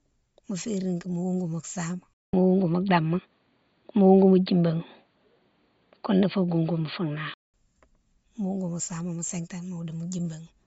mo férine ki mo wougou mo sama, mo wougou mo damma, mo wougou djibéima, mounne fé goungoume fou nama, goungou mo sama mo sitane do dimo djibéima